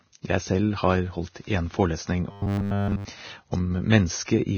Jeg selv har holdt en forelesning om om mennesket i